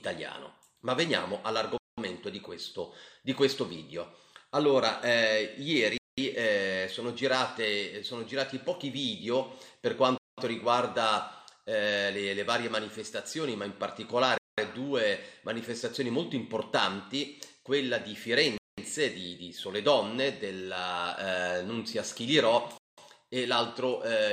Italiano. Ma veniamo all'argomento di questo, di questo video. Allora, eh, ieri eh, sono, girate, sono girati pochi video per quanto riguarda le, le varie manifestazioni, ma in particolare due manifestazioni molto importanti quella di Firenze, di, di Sole Donne, della eh, Nunzia Schilirò e l'altro eh,